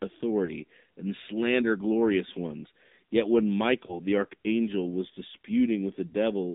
authority, and slander glorious ones. Yet when Michael, the archangel, was disputing with the devil